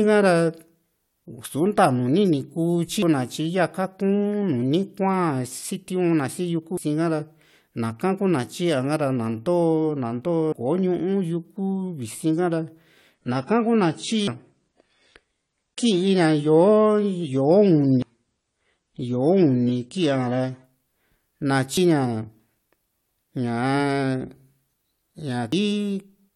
ka´ra usu nta nuni nu kuu tyituuna tyi ya kaku´n nuni kua´n sitiuna si yuku visi ka´ra naka kuu na tyiaa ra na ntoo na nto kò´o ñuu yuku visi´n ka´ra ñaka kuna tyi kii ña yó´o yó´o uni yó´o ini kii´a ra na tyiña ñaa ña kii